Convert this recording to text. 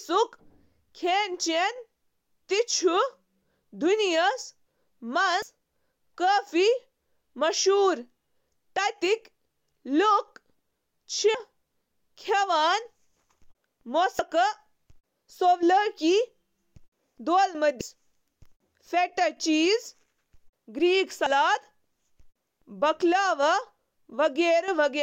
ضِیافت چھِ یونانُک تہٕ یوٗنٲنہِ باشندٕک ضِیاف۔ بحیرہ روم کین واریاہن باقی ضیافتن سۭتۍ مشترک، امچ بنیاد چِھ کٔنٕک، زیتون ہنٛد تیل، تہٕ شراب کیٛن ترٛین پیٹھ تھونہٕ آمژ۔ اَتھ منٛز چھِ سبزی، زیتونُک تیل، اناج، گاڈٕ تہٕ ماز استعمال بیف ، لیمب، خرگوش تہٕ ژھایہ شٲمِل